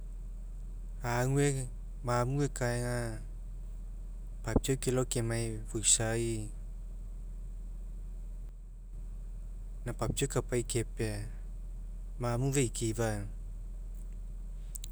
ague mamu ekaega papiau kelao kemai foisa gaina papiau kapai kepea mamu feiafa eoma